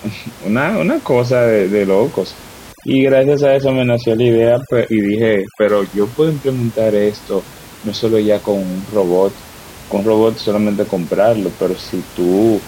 una, una cosa de, de locos. Y gracias a eso me nació la idea pe- y dije, pero yo puedo implementar esto no solo ya con un robot, con un robot solamente comprarlo, pero si tú